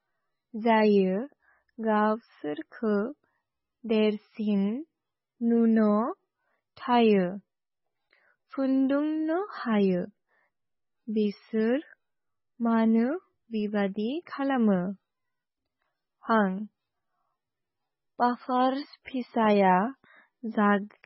जये गव् सिर्खे, देर्सिन् नुनो थये, फुन्दुम्नो हये, बिसुर् मनु बिबदि खलमे। अन्ग्, पफर् स्पिसय, जग्र,